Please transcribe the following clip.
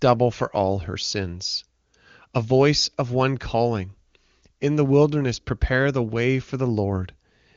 double for all her sins. A voice of one calling, In the wilderness prepare the way for the Lord,